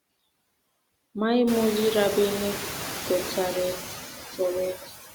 Maimuchi rabinik kotaret sobet